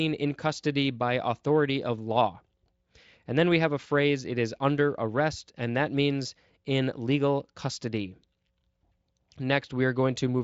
in custody by authority of law. And then we have a phrase, it is under arrest, and that means in legal custody. Next, we are going to move